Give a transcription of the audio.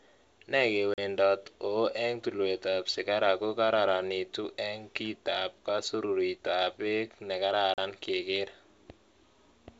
Nee kewendot oor eng' tulwetap sigara ko kararanitu eng' kiitap kasururoitoap peek ne kararan kegeer